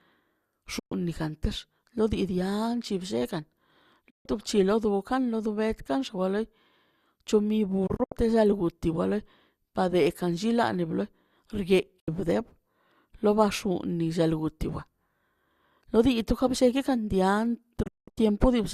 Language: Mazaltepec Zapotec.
xuniganx lo di dianch bllegan tu bchii lo do kan lo do beg nka xoalə c̱humi burro tellal guti wale kade kan llila ni blue xye kibideb ḻoo baxuni lla butiguwa lo di toka blleke kan bian tro tiempo de